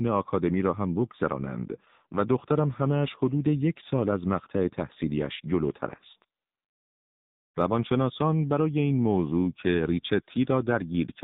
آکادمی را هم بگذرانند و دخترم همش حدود یک سال از مقطع تحصیلیش جلوتر است. روانشناسان برای این موضوع که ریچتی را درگیر